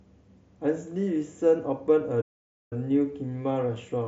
Addisyn recently open a new Kheema restaurant